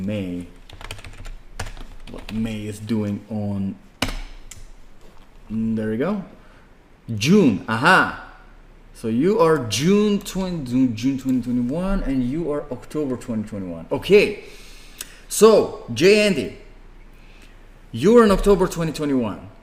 May. What May is doing on... There we go. June, aha. So you are June 20, June 2021 and you are October 2021. Okay. So, Jay Andy, you are in October 2021.